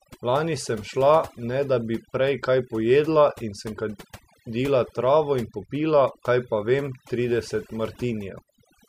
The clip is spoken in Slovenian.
Lani sem šla, ne da bi prej kaj pojedla, in sem kadila travo in popila, kaj pa vem, trideset martinijev.